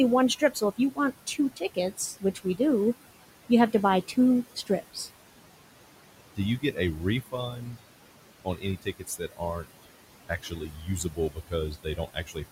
one strip. So if you want two tickets, which we do, you have to buy two strips. Do you get a refund on any tickets that aren't actually usable because they don't actually